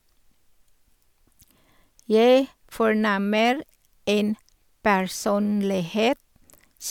Jeg fornemmer en personlighet,